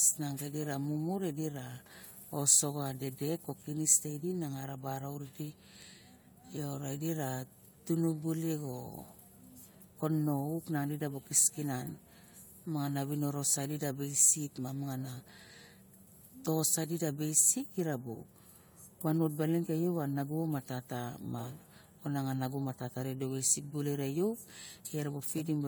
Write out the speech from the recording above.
dira mumu mo osoxo a dedek mo seidy barok erady di mo tinubuly mo konolik nanadi mono kis buly mana viniro u uisik mana tosaxit da visik ira bu van ut baling a nago ma tata ma tata rubi xisik yu idu bu fidim